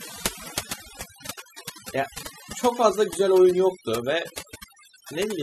Ya, çok fazla güzel oyun yoktu ve ne bileyim